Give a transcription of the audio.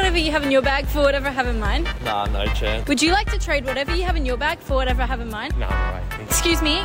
whatever you have in your bag for whatever I have in mine? Nah, no chance. Would you like to trade whatever you have in your bag for whatever I have in mine? No, I think. Excuse me.